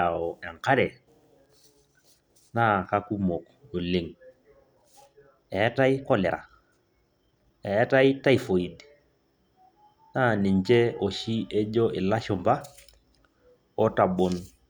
enkare naa kakumok oleng'' eetai cholera eetai typhoid naa ninche oshi ejo ilashumba waterbone